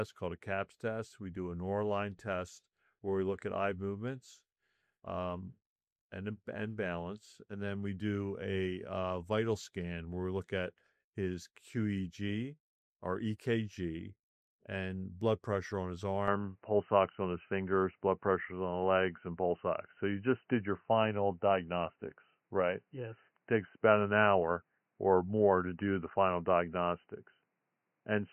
called a CAPS test. We do a Neuraline test where we look at eye movements um, and and balance, and then we do a uh, vital scan where we look at his QEG, our EKG, and blood pressure on his arm, pulse ox on his fingers, blood pressures on the legs, and pulse ox. So you just did your final diagnostics, right? Yes. Takes about an hour or more to do the final diagnostics. And